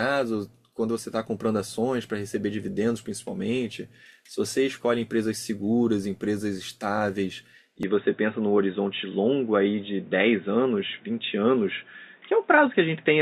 prazo, quando você está comprando ações para receber dividendos, principalmente, se você escolhe empresas seguras, empresas estáveis, e você pensa num horizonte longo aí de 10 anos, 20 anos, que é o prazo que a gente tem,